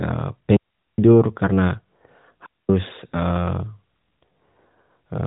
tidur karena harus